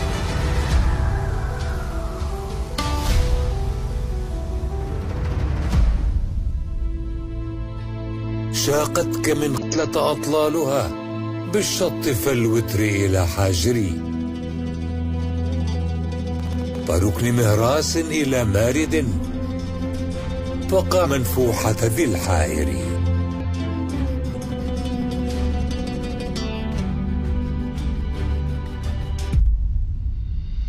شاقتك من قتلة أطلالها بالشط فالوتر إلى حاجري فركن مهراس إلى مارد فقاع منفوحة ذي الحائر